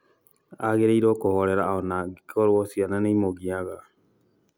Agĩrĩirũo kũhorera ona angĩkorwo ciana nĩ ciamũgiaga